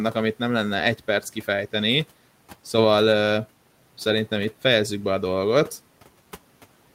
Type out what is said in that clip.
amit nem lenne egy perc kifejteni, szóval szerintem itt fejezzük be a dolgot,